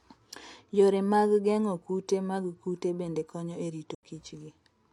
Yore mag geng'o kute mag kute bende konyo e rito kichgi.